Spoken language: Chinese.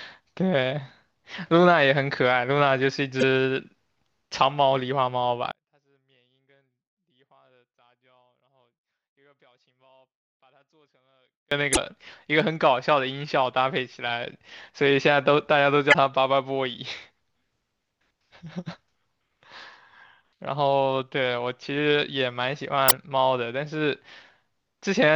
对，露娜也很可爱，露娜就是一只长毛狸花猫吧，它是缅因跟狸花的杂交，然后一个表情包把它做成了跟那个一个很搞笑的音效搭配起来，所以现在都大家都叫它巴巴波伊。然后对我其实也蛮喜欢猫的，但是之前